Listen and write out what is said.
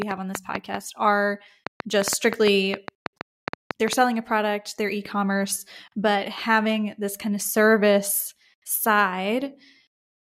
have on this podcast are just strictly they're selling a product, they're e-commerce, but having this kind of service side